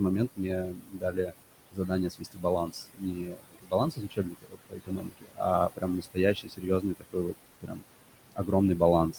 момент мне дали задание свести баланс. Не баланс из учебника по экономике, а прям настоящий, серьезный такой вот прям огромный баланс, где